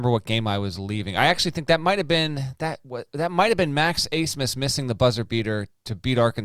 what game I was leaving. I actually think that might have been that that might have been Max Abmas missing the buzzer beater to beat